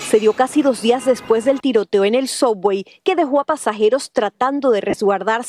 se dio casi dos días después del tiroteo en el subway que dejó a pasajeros tratando de resguardarse